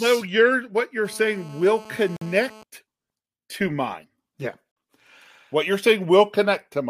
Although you're what you're saying will connect to mine. Yeah. What you're saying will connect to